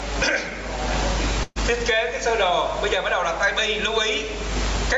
thiết kế cái sơ đồ bây giờ bắt đầu đặt IP lưu ý cái